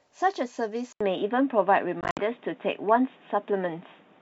such a service may even provide reminders to take one's supplements